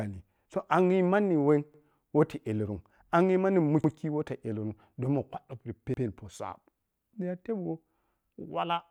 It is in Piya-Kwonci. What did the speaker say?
so angyi manni wem woh ti illirum angyi manni mukki’m woh illurum domin mun kpaddo pidi pɛni poh sab miya tebgho wala